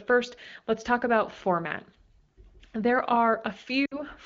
first, let's talk about format. There are a few